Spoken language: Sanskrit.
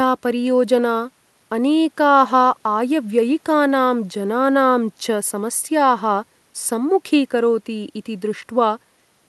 परियोजना अनेकाः आयव्ययिकानां, जनानां च समस्याः सम्मुखीकरोति इति द्रुष्ट्वा